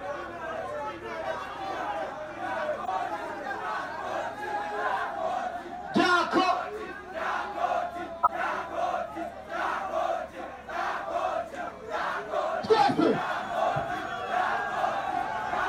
Stratford.